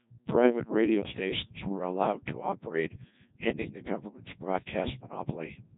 Private radio stations were allowed to operate, ending the government's broadcast monopoly.